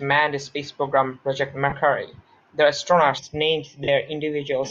manned space program Project Mercury, the astronauts named their individual